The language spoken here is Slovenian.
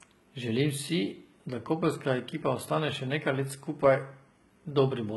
Želim si, da koprska ekipa ostane še nekaj let skupaj, dobri